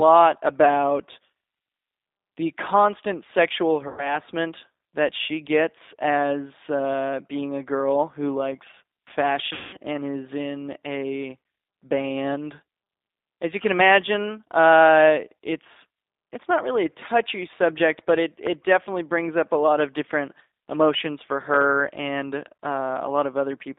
lot about the constant sexual harassment that she gets as uh, being a girl who likes fashion and is in a band. As you can imagine, uh, it's it's not really a touchy subject, but it it definitely brings up a lot of different emotions for her and uh, a lot of other